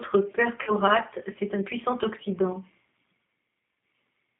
autres perchlorates, c'est un puissant oxydant.